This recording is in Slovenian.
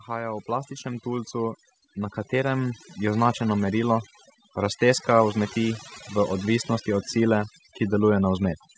nahaja v plastičnem tulcu na katerem je označeno merilo raztezka vzmeti v odvisnosti od sile, ki deluje na vzmet.